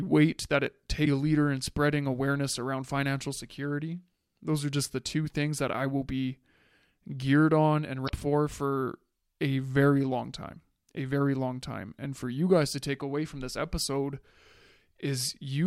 weight that it takes a leader in spreading awareness around financial security, those are just the two things that I will be geared on and up for for a very long time. A very long time. And for you guys to take away from this episode is use